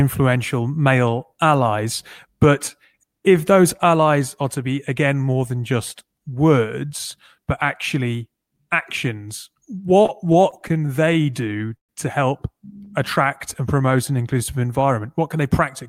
influential male allies, but if those allies are to be again more than just words, but actually actions what what can they do to help attract and promote an inclusive environment? What can they practically